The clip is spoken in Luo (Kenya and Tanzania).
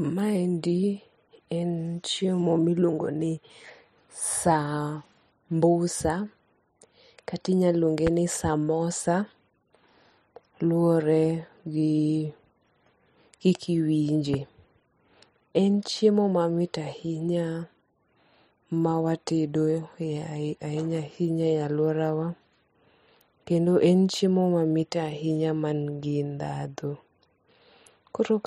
Ma endi en chiemo miluongo ni sambusa katinyaluonge ni samosa. Luore gi kiki iwinje. En chiemo mamit ahinya ma watedo e ahinya ahinya e aluora wa. Kendo en chiemo mamit ahinya man gi ndhandhu. Koro